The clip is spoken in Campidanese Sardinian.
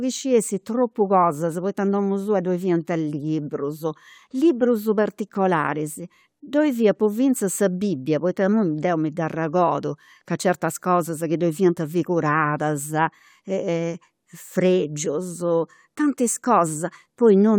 chi sciessi tropus cosas, poita in domu sua ddoi fiant liburus, liburus particolaris, ddoi fiat po finzas sa bibbia poita imui deu mi dd'arregordu, ca certas cosas chi nci fiant figuradas fregius, tanti cosas. Poi nonnu